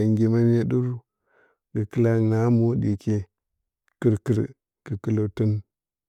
kan ge nya ɗarya gəkəla angɨn na moɗ ɗeeke kɨr kɨr gəkələ tətə